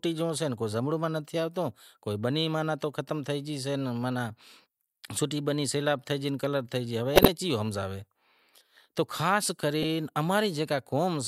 گیوں سے کوئی زمڑائو ماں نتھی آوتو کوئی بنی ختم تھے گئی سے ماناں سوٹھی بنی کلر تھے گئی سیلاب تھے گئی، اوئے ناں کی ہمزائے تو خاص کرے اماں ری جیکا قوم